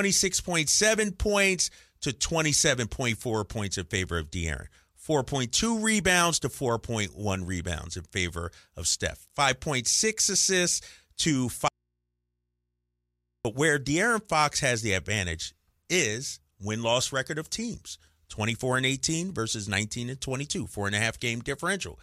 26.7 points to 27.4 points in favor of De'Aaron. 4.2 rebounds to 4.1 rebounds in favor of Steph. 5.6 assists to 5 But where De'Aaron Fox has the advantage is win loss record of teams 24 and 18 versus 19 and 22, four and a half game differential.